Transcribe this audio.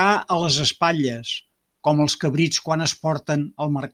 a les espatlles, com els cabrits quan es porten al